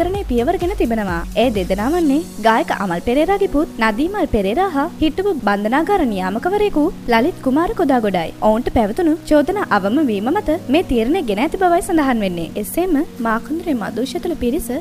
අධිකරණය පියවරගෙන තිබෙනවා ඒ දෙදෙනවන්නේ ගායක අමල් පෙරේරාගේ පුත් නදීමල් පෙරේරා හා හිටපු බන්ධනාගාර නියාමකවරයෙකු ලලිත් කුමාර කොදා ගොඩයි ඔවුන්ට පැවතුණු චෝදන අවම වීම මත මේ තීරණය ගෙන ඇති බවයි සඳහන් වෙන්නේ එසේම මාකඳුරේ මදෘෂතුල පිරිස